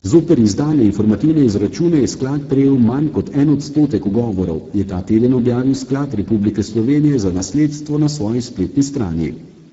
Zoper izdane informativne izračune je sklad prejel manj kot en odstotek ugovorov, je ta teden objavil Sklad Republike Slovenije za nasledstvo na svoji spletni strani.